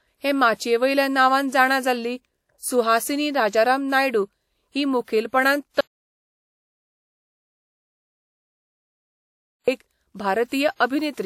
हे माचयेवेल्या नांवान जाणा जाल्ली, सुहासिनी राजाराम नायडू, ही मुखेलपणान एक भारतीय अभिनेत्री.